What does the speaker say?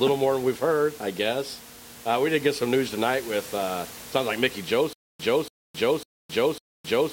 little more than we've heard, I guess. Uh, we did get some news tonight with uh, sounds like Mickey Joseph's